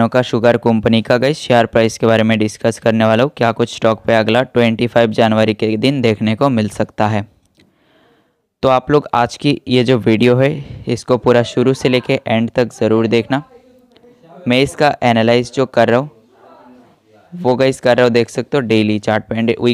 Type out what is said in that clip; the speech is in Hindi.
रेनोका शुगर कंपनी का गई शेयर प्राइस के बारे में डिस्कस करने वाला हूँ क्या कुछ स्टॉक पे अगला 25 जनवरी के दिन देखने को मिल सकता है तो आप लोग आज की ये जो वीडियो है इसको पूरा शुरू से लेके एंड तक ज़रूर देखना मैं इसका एनालाइज जो कर रहा हूँ वो गईज कर रहा हूँ देख सकते हो डेली चार्ट एंड